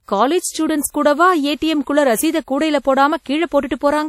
College students கூடவா ஏடிஎம்குள்ள ரசீதை கூடையில போடாம கீழ போட்டுட்டு போறாங்க?